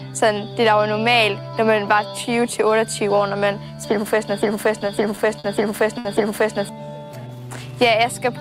sådan det, der var normalt, når man var 20-28 år, når man spillede professionel Ja, jeg skal